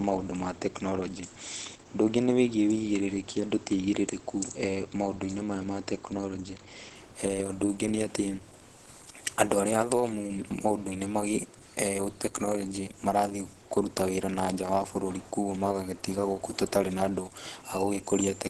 maũndũ ma tekinoronjĩ. Ũndũ nĩ wĩgiĩ ũigĩrĩrĩki, andũ ti aigĩrĩrĩku maũndũ-inĩ maya ma tekinoronjĩ. Ũndũ ũngĩ nĩ atĩ andũ arĩa athomu maũndũ-inĩ megiĩ tekinoronjĩ marathiĩ kũruta wĩra na nja wa bũrũri, koguo magagĩtiga gũkũ tũtarĩ na andũ a gũgĩkũria